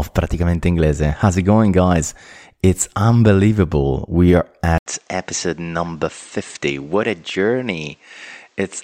Praticamente Inglese. How's it going guys? It's unbelievable. We are at episode number 50. What a journey. It's